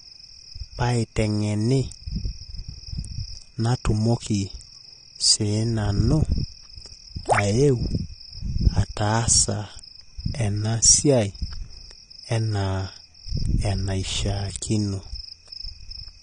paiteng'eni, natumoki siinanu, ayeu ataasa enasiai enaa enashaakino.